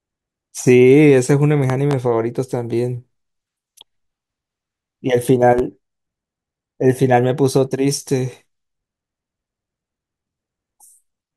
Sí, ese es uno de mis animes favoritos también. Y al final, el final me puso triste